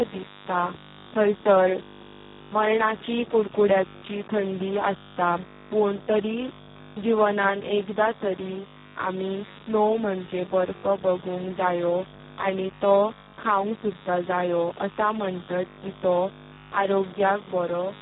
दिसता थैसर मरणाची कूडकुड्याचो थंडी अस्त। पण तरीर जिवानन एकदा तरी आम्ही स्नो म्हणजे बर्फ बगुंग जयो आणी तो खाऊंग सुधा जयो असा मंतात की तो आरोग्याक बरो